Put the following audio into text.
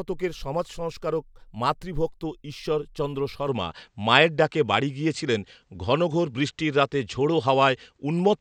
শতকের সমাজসংস্কারক, মাতৃভক্তঈশ্বর চন্দ্র শর্মা মায়ের ডাকে বাড়ি গিয়েছিলেন ঘনঘোর বৃষ্টির রাতে ঝড়ো হাওয়ায় উন্মত্ত